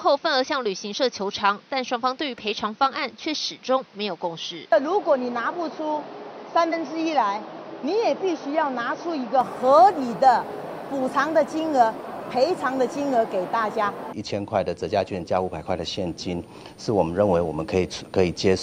后，份而向旅行社求偿，但双方对于赔偿方案却始终没有共识。那如果你拿不出三分之一来，你也必须要拿出一个合理的补偿的金额、赔偿的金额给大家。一千块的折价券加五百块的现金，是我们认为我们可以可以接